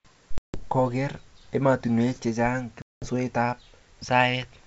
koker emotinwek che chang' komoswekab saet.